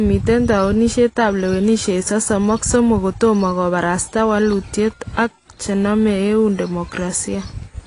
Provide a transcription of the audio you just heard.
Takomiten towunishek ab lewenisheet 33 kotomo kobarasta walutiet ak chename eun demokrasia